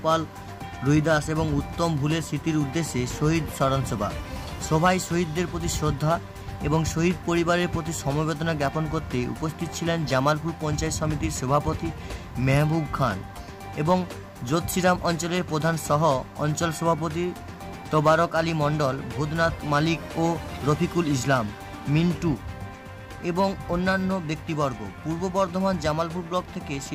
গোপাল রুইদাস এবং উত্তম ভুলের স্মৃতির উদ্দেশ্যে শহীদ স্মরণসভা সভায় শহীদদের প্রতি শ্রদ্ধা এবং শহীদ পরিবারের প্রতি সমবেদনা জ্ঞাপন করতে উপস্থিত ছিলেন জামালপুর পঞ্চায়েত সমিতির সভাপতি মেহবুব খান এবং জোৎসিরাম অঞ্চলের প্রধান সহ অঞ্চল সভাপতি তোবারক আলী মণ্ডল ভূতনাথ মালিক ও রফিকুল ইসলাম মিন্টু এবং অন্যান্য ব্যক্তিবর্গ পূর্ব বর্ধমান জামালপুর ব্লক থেকে